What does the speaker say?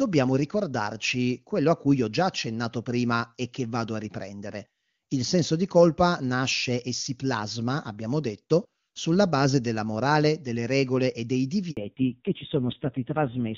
dobbiamo ricordarci quello a cui ho già accennato prima e che vado a riprendere. Il senso di colpa nasce e si plasma, abbiamo detto, sulla base della morale, delle regole e dei divieti che ci sono stati trasmessi